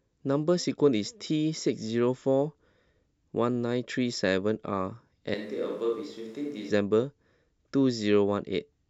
number sequence is T six zero four one nine three seven R and date of birth is fifteen December two zero one eight